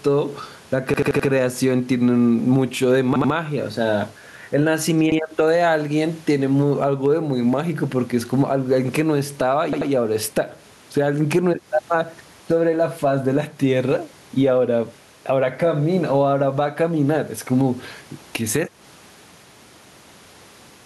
la creación tiene un- mucho de magia, o sea, el nacimiento de alguien tiene mu- algo de muy mágico, porque es como algo- alguien que no estaba y ahora está. O sea, alguien que no estaba sobre la faz de la tierra y ahora ahora camina o ahora va a caminar. Es como, ¿qué es eso?